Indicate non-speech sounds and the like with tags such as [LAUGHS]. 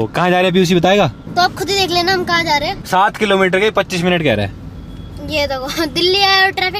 कहाँ जा रहे हैं अभी उसी बताएगा तो आप खुद ही देख लेना हम कहाँ जा रहे हैं सात किलोमीटर के पच्चीस मिनट कह रहे हैं ये तो [LAUGHS] दिल्ली आया और ट्रैफिक